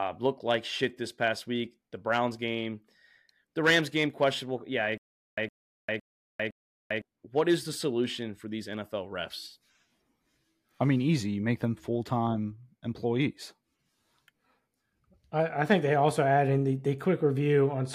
looked like shit this past week. The Browns game, the Rams game, questionable. Yeah, I what is the solution for these NFL refs? I mean, easy. You make them full time employees. I, I think they also add in the, the quick review on